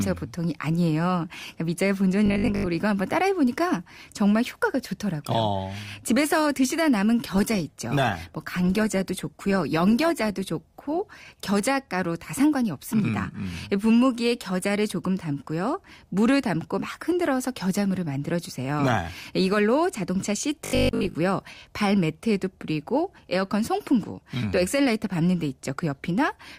음. 보통이 아니에요. 그러니까 미자의 본전이라는 생각으로 이거 한번 따라해보니 보니까 정말 효과가 좋더라고요. 어. 집에서 드시다 남은 겨자 있죠. 네. 뭐 간겨자도 좋고요. 연겨자도 좋고 겨자가루 다 상관이 없습니다. 음, 음. 음. 분무기에 겨자를 조금 담고요. 물을 담고 막 흔들어서 겨자물을 만들어 주세요. 네. 이걸로 자동차 시트에 뿌리고요. 발 매트에도 뿌리고 에어컨 송풍구 음. 또엑셀라이터 밟는 데 있죠. 그 옆이나